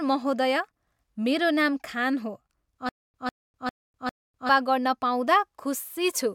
महोदया, मेरो नाम खान हो सेवा गर्न पाउँदा खुसी छु।